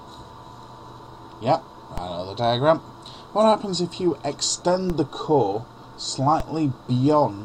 Yep, yeah, I the diagram. What happens if you extend the core slightly beyond